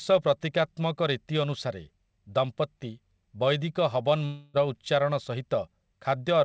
ପ୍ରତୀକାତ୍ମକ ରୀତି ଅନୁସାରେ, ଦମ୍ପତି ବୈଦିକ ହବନ ଉଚ୍ଚାରଣ ସହିତ ଖାଦ୍ୟ